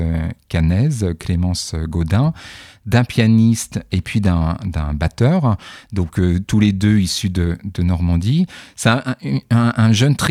euh, canaise, Clémence Gaudin, d'un pianiste et puis d'un batteur, donc euh, tous les deux issus de, de Normandie. C'est un, un, jeune